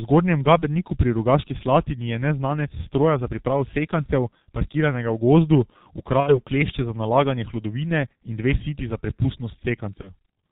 Zgornjem Gaberniku pri Rogaški Slatini je neznanec s stroja za pripravo sekancev, parkiranega v gozdu, ukradel klešče za nalaganje hlodovine in dve siti za prepustnost sekancev.